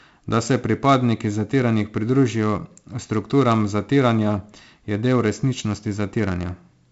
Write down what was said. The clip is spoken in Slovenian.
Da se pripadniki zatiranih pridružijo strukturam zatiranja, je del resničnosti zatiranja.